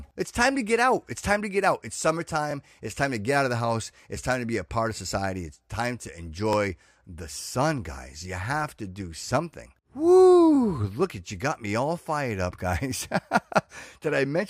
It's time to get out. It's time to get out. It's summertime. It's time to get out of the house. It's time to be a part of society. It's time to enjoy the sun, guys. You have to do something. Woo! Look at you got me all fired up, guys. did I mention